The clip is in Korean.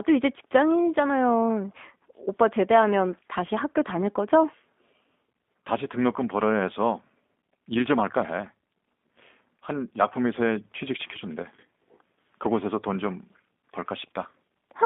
이제 직장인이잖아요. 오빠 제대하면 다시 학교 다닐 거죠? 다시 등록금 벌어야 해서 일 좀 할까 해. 한 약품회사에 취직시켜준대. 그곳에서 돈 좀 벌까 싶다.